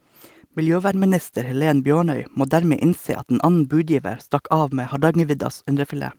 Miljøvernminister Helen Bjørnøy må dermed innse at en annen budgiver stakk av med «Hardangerviddas indrefilet».